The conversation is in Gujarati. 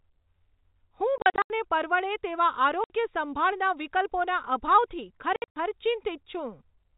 હું બધાંને પરવડે તેવા આરોગ્યસંભાળના વિકલ્પોના અભાવથી ખરેખર ચિંતિત છું.